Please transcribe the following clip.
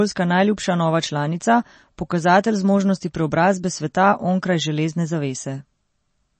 Poljska najljubša nova članica, pokazatelj zmožnosti preobrazbe sveta onkraj železne zavese.